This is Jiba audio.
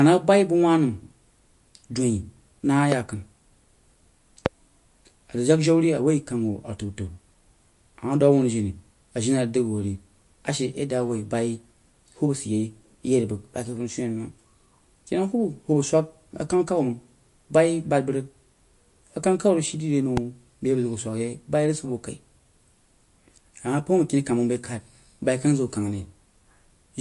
a bayi bəg wa nəm doin nah yakən a zəg jak jau ri a woi kəng bah a tau-tau a ma doub a wunnu jini ajirenai rig dəg wuh ri ashe yadda awoi bayi hubba sid yei yeri bəg ake funishumen məng kinnau hubba, hubba swəg a kəng kawu məng bayi bad bəg rig a kəngha kawu rig shii di re nau beh a bəg zəg ku swək yei bayi rig sid boo khai a ma pəm ke kamma mbai kad bayi kəng zəg wuh kəng ri